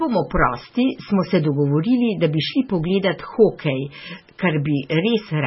bomo prosti, smo se dogovorili, da bi šli pogledat hokej, kar bi res